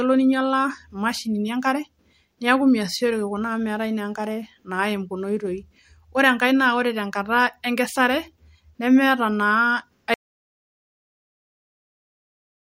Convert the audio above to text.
kelo ninyiala imashinini enkare niaku miasishoreki kuna amu meetae naa enkare naim kuna oitoi ore enkae naa ore tenkata enkesare nemeeta naa